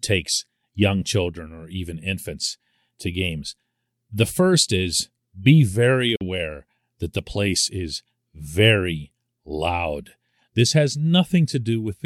takes young children or even infants to games. The first is be very aware that the place is very loud. This has nothing to do with the